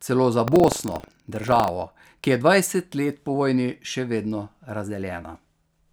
Celo za Bosno, državo, ki je dvajset let po vojni še vedno razdeljena.